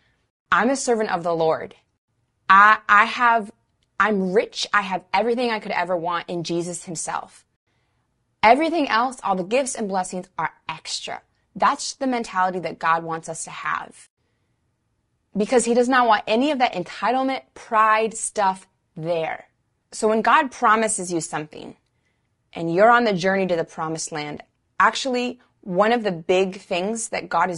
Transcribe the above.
I'm a servant of the Lord. I, I have, I'm rich. I have everything I could ever want in Jesus himself. Everything else, all the gifts and blessings are extra. That's the mentality that God wants us to have. Because He does not want any of that entitlement, pride stuff there. So when God promises you something and you're on the journey to the promised land, actually, one of the big things that God is